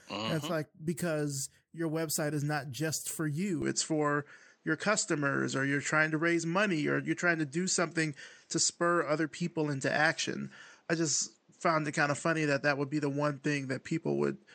Uh-huh. it's like because your website is not just for you; it's for your customers, or you're trying to raise money, or you're trying to do something to spur other people into action. I just found it kind of funny that that would be the one thing that people would